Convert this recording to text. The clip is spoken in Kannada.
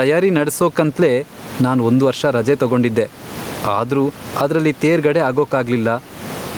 ತಯಾರಿ ನಡ್ಸೋಕಂತ್ಲೇ ನಾನ್ ಒಂದ್ವರ್ಷ ರಜೆ ತಗೊಂಡಿದ್ದೆ, ಆದ್ರೂ ಅದ್ರಲ್ಲಿ ತೇರ್ಗಡೆ ಆಗೋಕಾಗ್ಲಿಲ್ಲ.